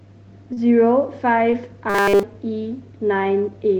zero five I E nine eight